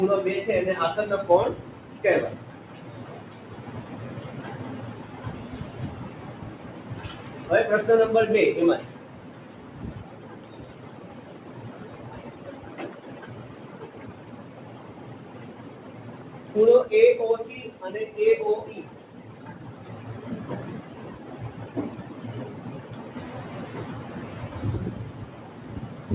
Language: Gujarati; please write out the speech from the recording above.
ખૂણો બે છે એને આસનનો કોણ કહેવાય હવે પ્રશ્ન નંબર બે એમાં ખૂણો એ અને એ